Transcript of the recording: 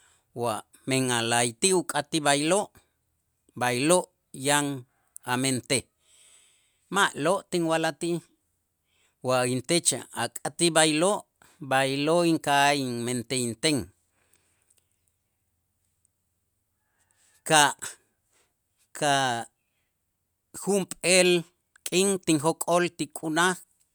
wa men a' la'ayti' uk'atij b'aylo', b'aylo' yan amentej, ma'lo' tinwa'laj ti'ij wa intech ak'atij b'aylo' b'aylo' inka'aj inmentej inten ka' ka' junp'eel k'in tinjok'ol ti k'unaj